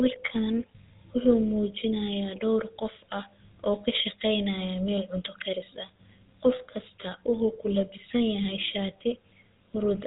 Sawirkan wuxuu mujinayaa dor qof ah o kashaqeynayo meel cunto karis ah, qof kastaa wuxuu ku labisanyahay sharti hurud